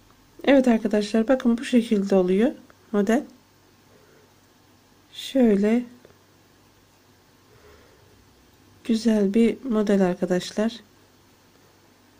Evet arkadaşlar bakın bu şekilde oluyor model. Şöyle güzel bir model arkadaşlar.